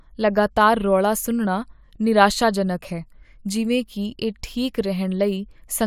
ਲਗਾਤਾਰ ਰੌਲਾ ਸੁਣਨਾ ਨਿਰਾਸ਼ਾਜਨਕ ਹੈ, ਜਿਵੇਂ ਕੀ ਇਹ ਠੀਕ ਰਹਿਣ ਲਈ